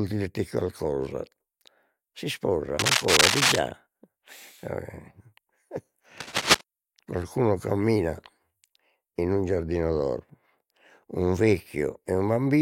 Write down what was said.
voglio dirti qualcosa, si sposa ma come di già e qualcuno cammina in un giardino d'oro, un vecchio e un